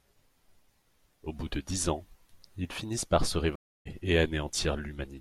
Au bout de dix ans, ils finissent par se révolter et anéantir l'humanité.